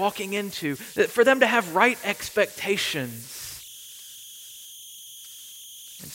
walking into, for them to have right expectations. And